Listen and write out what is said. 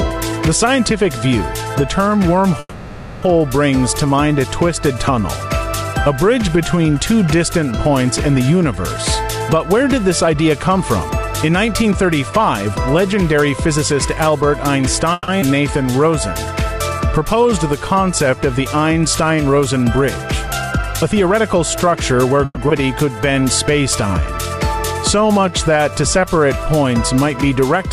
The scientific view, the term wormhole brings to mind a twisted tunnel, a bridge between two distant points in the universe. But where did this idea come from? In 1935, legendary physicist Albert Einstein Nathan Rosen proposed the concept of the Einstein-Rosen bridge, a theoretical structure where gravity could bend spacetime, so much that to separate points might be directly